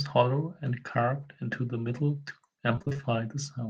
hollow and carved in the middle to amplify the sound.